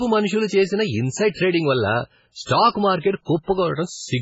మనుషులు చేసిన inside trading వల్ల స్టాక్ మార్కెట్ కుప్పకూలడం